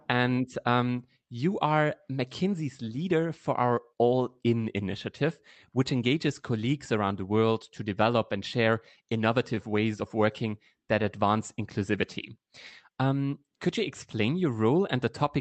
And um, you are McKinsey's leader for our All In initiative, which engages colleagues around the world to develop and share innovative ways of working that advance inclusivity. Um, could you explain your role and the topics